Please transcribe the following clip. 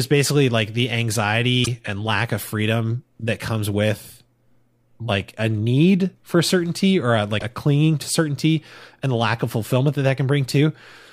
is basically like the anxiety and lack of freedom that comes with like a need for certainty or a, like a clinging to certainty and the lack of fulfillment that that can bring too.